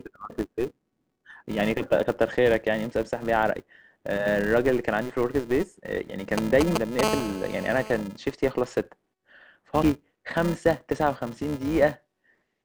في الورك سبيس يعني كتر كتر خيرك يعني مسبسح بيه عرقي آه، الراجل اللي كان عندي في الورك سبيس آه، يعني كان دايما كنا بنقفل يعني انا كان شيفتي يخلص ستة فهو يجي خمسة تسعة وخمسين دقيقة